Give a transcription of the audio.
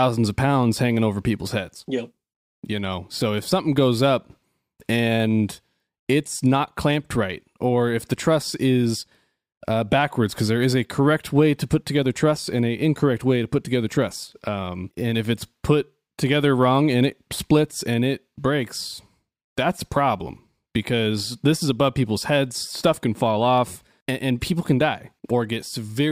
thousands of pounds hanging over people's heads. Yep. You know, so if something goes up and it's not clamped right, or if the truss is uh, backwards, because there is a correct way to put together truss and an incorrect way to put together truss. Um, and if it's put together wrong and it splits and it breaks, that's a problem because this is above people's heads. Stuff can fall off and, and people can die or get severely